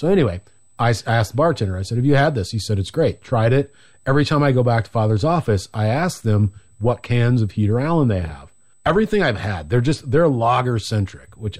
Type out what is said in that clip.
So anyway, I, I asked the bartender. I said, "Have you had this?" He said, "It's great. Tried it." Every time I go back to Father's office, I ask them what cans of Heater Allen they have. Everything I've had, they're just they're lager centric, which